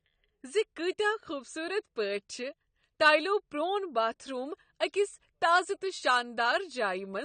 ز کۭتِیاہ خوبصورت پٲٹھۍ چھ ٹٲلَو پروون باتھ روم ٲکس تازہ تہٕ شاندار جایہ منز